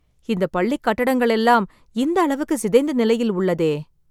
இந்த பள்ளி கட்டடங்கள் எல்லாம் இந்த அளவுக்குச் சிதைந்த நிலையில் உள்ளதே!